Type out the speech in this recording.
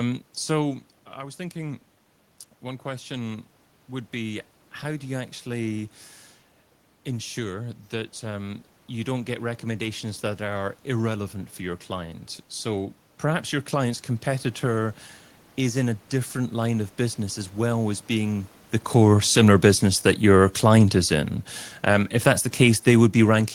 Um, so I was thinking one question would be how do you actually ensure that um, you don't get recommendations that are irrelevant for your client? So perhaps your client's competitor is in a different line of business as well as being the core similar business that your client is in. Um, if that's the case, they would be ranking